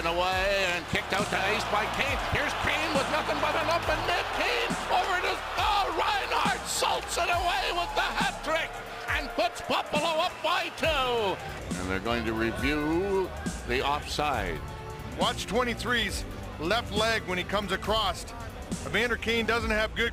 away and kicked out to ice by Kane. Here's Kane with nothing but an open net. Kane over to oh, Reinhart. Salts it away with the hat trick and puts Buffalo up by two. And they're going to review the offside. Watch 23's left leg when he comes across. Evander Kane doesn't have good